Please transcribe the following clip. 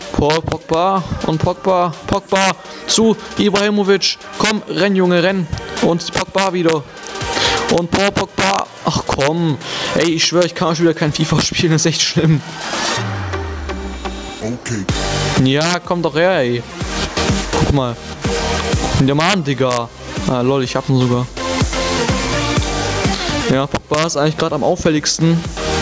Paul Pogba und Pogba, Pogba zu Ibrahimovic. Komm, renn Junge, renn. Und Pogba wieder. Und Paul Pogba, ach komm. Ey, ich schwöre, ich kann schon wieder kein FIFA spielen, das ist echt schlimm. Ja, komm doch her, ey. Guck mal. Guck dir mal an, Digga. Ah, lol, ich hab ihn sogar. Ja, Pogba ist eigentlich gerade am auffälligsten.